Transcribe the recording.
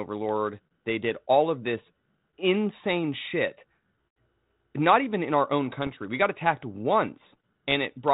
Overlord. They did all of this insane shit. Not even in our own country. We got attacked once and it